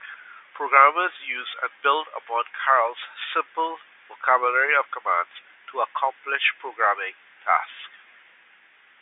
Programmers use and build upon Karel's simple vocabulary of commands to accomplish programming tasks.